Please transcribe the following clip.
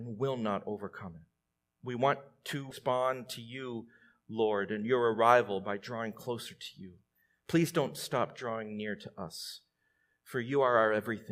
and will not overcome it. We want to respond to you, Lord, and your arrival by drawing closer to you. Please don't stop drawing near to us, for you are our everything.